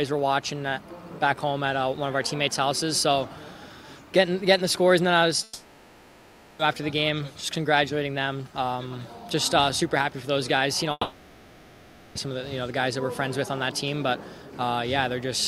were watching back home at uh, one of our teammates' houses. So getting getting the scores, and then I was after the game, just congratulating them. Um, just uh, super happy for those guys, seeing all some of the you know the guys that we're friends with on that team, but uh, yeah, they're just